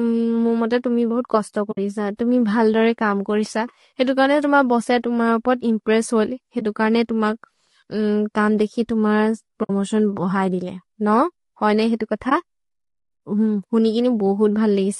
मोउ मत तुमि बौत् कस्त कोरि स, तुमि भल् दोरे कम् कोरि स, हेतो कर्ने तुम्ह बोसे तुम्ह बोत् इम्प्रेस्स् होलि। हेतो कर्ने तुम्ह कम् देखि तुम्ह प्रोमोतिओन् बहये दिले, नो, होइ नहि हेतो कथ, हुनि किने बहोत् भल् लगि